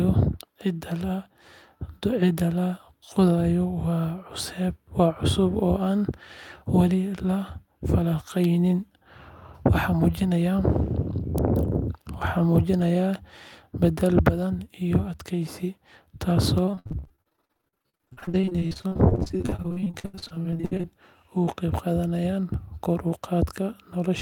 waayo ciidda la qodayo waa cusub oo aan wali la falanqayn. Waxay muujinayaan dadaal badan iyo adkeysi, taasoo caddeyneysa sida haweenka Soomaaliyeed uga qeyb qaataan kor u qaadista